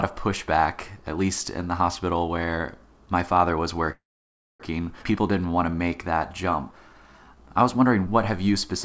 of pushback, at least in the hospital where my father was working, people didn't want to make that jump. I was wondering, what have you